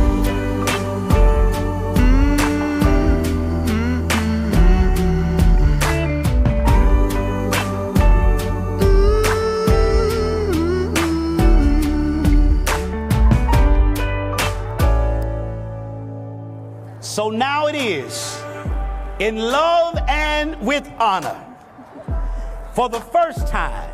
So now it is in love and with honor. For the first time,